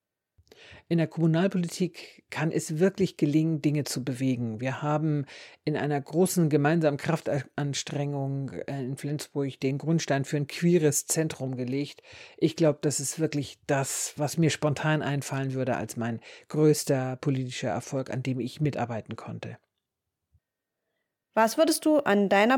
In der Kommunalpolitik kann es wirklich gelingen, Dinge zu bewegen. Wir haben in einer großen gemeinsamen Kraftanstrengung äh, in Flensburg den Grundstein für ein queeres Zentrum gelegt. Ich glaube, das ist wirklich das, was mir spontan einfallen würde als mein größter politischer Erfolg, an dem ich mitarbeiten konnte. Was würdest du an deiner